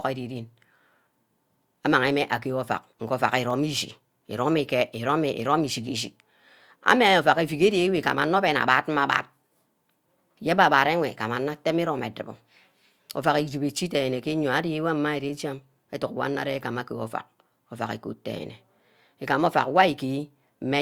agobo-ren amagogi mmeh agaer ovack ovack irome ishi, irome ke, irome ishigi-shig, ameh ovack evigereh igam onor wor agbad-mme agbad yeweh enwe ateme iroim edubor ovack igibi ichi dene ke imi enwe mmarijum edunk wor onor igama agaer ovack ovack igod dene, igana wor ari geeh mme